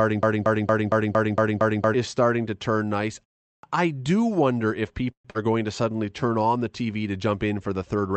starting is starting to turn nice. I do wonder if people are going to suddenly turn on the TV to jump in for the third